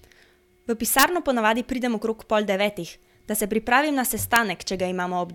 V pisarno ponavadi pridem okrog pol devetih, da se pripravim na sestanek, če ga imamo ob